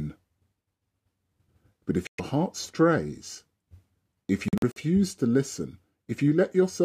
But if heart strays, if you refuse to listen, if you let yourself